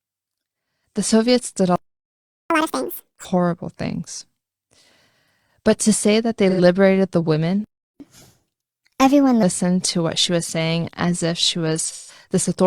The Soviets did a lot of things, horrible things. But to say that they liberated the women, everyone listened to what she was saying as if she was this